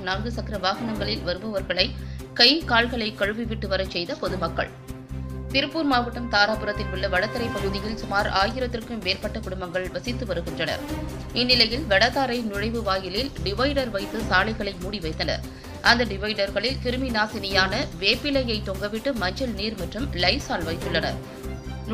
நான்கு சக்கர வாகனங்களில் வருபவர்களை கை கால்களை கழுவிவிட்டு வரச் செய்த பொதுமக்கள் திருப்பூர் மாவட்டம் தாராபுரத்தில் உள்ள வடதரை பகுதியில் சுமார் ஆயிரத்திற்கும் மேற்பட்ட குடும்பங்கள் வசித்து வருகின்றனர் இந்நிலையில் வடதாரை நுழைவு வாயிலில் டிவைடர் வைத்து சாலைகளை மூடி வைத்தனர் அந்த டிவைடர்களில் கிருமி நாசினியான வேப்பிலையை தொங்கவிட்டு மஞ்சள் நீர் மற்றும் லைசால் வைத்துள்ளனர்